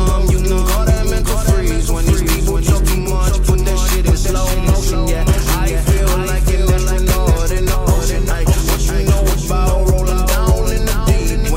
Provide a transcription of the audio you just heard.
goes numb, you can call that mental freeze. When these people talk too much, put that shit in slow motion. Yeah, I feel like an astronaut in the ocean. Ay, what you know about rolling down in the